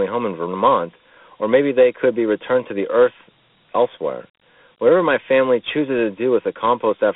home in Vermont, or maybe they could be returned to the earth elsewhere. Whatever my family chooses to do with the compost after